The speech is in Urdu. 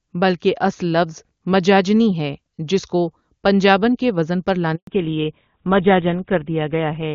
بلکہ اصل لفظ مجاجنی ہے جس کو پنجابن کے وزن پر لانے کے لیے مجاجن کر دیا گیا ہے۔